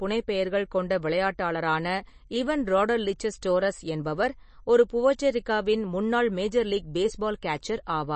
புனைப்பெயர்கள் கொண்ட விளையாட்டாளரான Ivan Rodriguez Torres என்பவர் ஒரு புவேர்ட்டோ ரிக்காவின் முன்னாள் மேஜர் லீக் பேஸ்பால் கேச்சர்